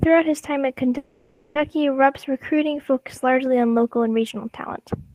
Throughout his time at Kentucky, Rupp's recruiting focused largely on local and regional talent.